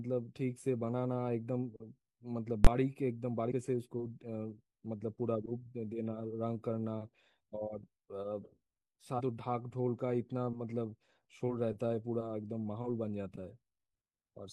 मतलब ठीक से बनाना एकदम अ, मतलब बारीक एकदम बारीक से उसको अ, मतलब पूरा रूप दे- देना रंग करना और अ, साथ तो ढाक ढोल का इतना मतलब शोर रहता है पूरा एकदम माहौल बन जाता है और